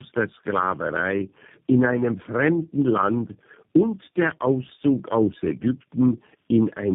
der Sklaverei in einem fremden Land und der Auszug aus Ägypten in ein